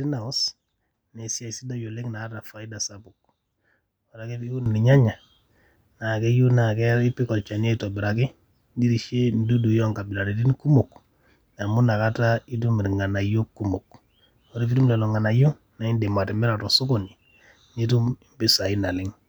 greenhouse naa esiai sidai oleng' naata faida sapuk. Ore ake pee iun irnyanya naa keyieu naa ipik olchani aitobiraki nirishie indudui oonkaibilaiti kumok amu nakata itum irng'anayiok kumok, ore piitum lelo ng'anayio naa aindim atimira tosokoni nitum impisai naleng'.